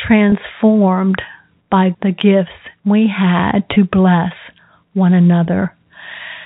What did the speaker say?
transformed by the gifts we had to bless one another.